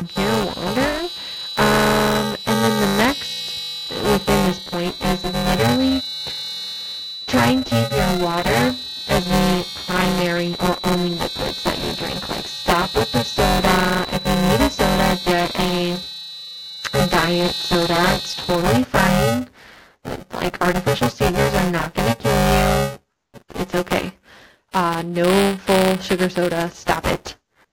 your water um, and then the next uh, within this point is literally try and keep your water as the primary or only liquids that you drink like stop with the soda if you need a soda get a a diet soda it's totally fine the, like artificial sweeteners are not going to kill you it's okay uh, no full sugar soda, stop it.